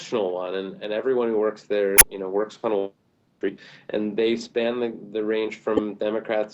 one, and, and everyone who works there, you know, works on a and they span the, the range from Democrats